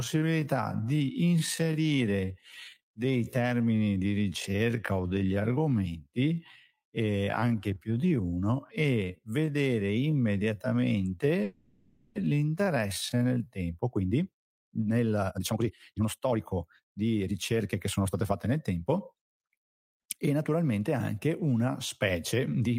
possibilità di inserire dei termini di ricerca o degli argomenti, eh, anche più di uno, e vedere immediatamente l'interesse nel tempo, quindi nel, diciamo così, in uno storico di ricerche che sono state fatte nel tempo, e naturalmente anche una specie di